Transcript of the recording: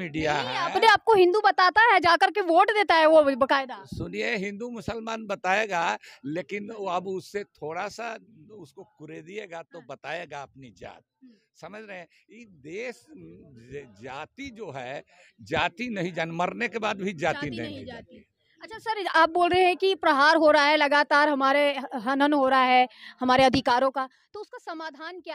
Media है अपने आपको हिंदू बताता है जाकर के वोट देता है वो बकायदा सुनिए हिंदू मुसलमान बताएगा लेकिन अब उससे थोड़ा सा उसको कुरेदिएगा तो हाँ। बताएगा अपनी जात समझ रहे हैं देश जाति जो है जाति नहीं जान मरने के बाद भी जाति नहीं, नहीं जाती अच्छा सर आप बोल रहे हैं कि प्रहार हो रहा है लगातार हमारे हनन हो रहा है हमारे अधिकारों का तो उसका समाधान क्या